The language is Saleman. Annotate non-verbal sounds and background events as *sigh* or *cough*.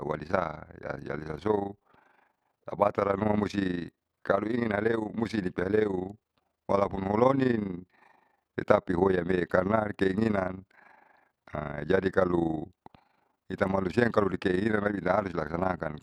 aualisa alisasou hataranuma musti kalu ingin haleu musti di pihaleu walaupun hulonin tetapi huoi hame'e karna keinginan. *hesitation* jadi kalu ita malusia kalu ita keinginan ita harus laksanakan